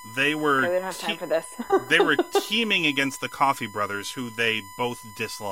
they were. Oh, we don't have time for this. they were teaming against the Coffey Brothers, who they both